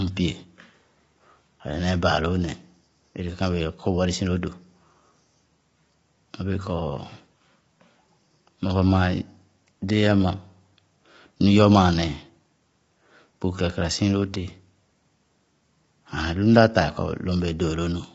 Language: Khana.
mm̄pie ne ne̍e̍ baa lo̍o̍ ne̍e̍. ē dōō kēn ali bēē amà. nu yɔr maa ne̍e̍ bu kera kera si lōō dēē. E ̄ a lu m´da taa kɔ. lò m´bèè dòò lò nu.